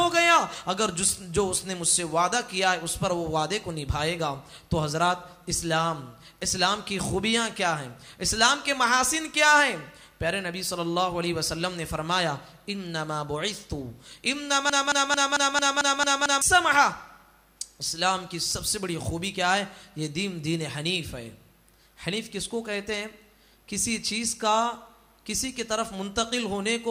ہو گیا اگر جس جو اس نے مجھ سے وعدہ کیا ہے اس پر وہ وعدے کو نبھائے گا تو حضرات اسلام اسلام کی خوبیاں کیا ہیں اسلام کے محاسن کیا ہیں پیارے نبی صلی اللہ علیہ وسلم نے فرمایا انما بعثتو انما السمحہ اسلام کی سب سے بڑی خوبی کیا ہے یہ دین دین حنیف ہے حنیف کس کو کہتے ہیں کسی چیز کا کسی کے طرف منتقل ہونے کو